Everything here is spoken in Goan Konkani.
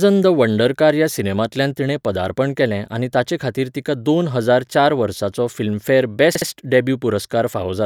द वंडर कार ह्या सिनेमांतल्यान तिणें पदार्पण केलें आनी ताचे खातीर तिका दोन हजार चार वर्साचो फिल्मफॅर बेस्ट डॅब्यू पुरस्कार फावो